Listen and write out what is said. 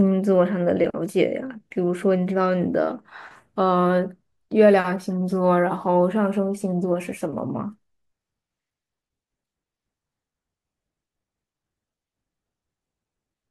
星座上的了解呀？比如说，你知道你的呃月亮星座，然后上升星座是什么吗？